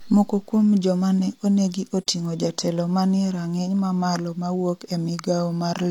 moko kuom joma ne onegi oting'o jatelo manie rang'iny mamalo mawuok e migao mar